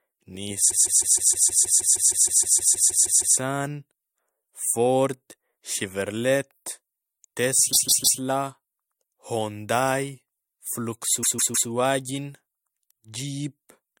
نيسان، فورد، شفرليت، تسلا، هونداي، فلوكسواجن، جيب،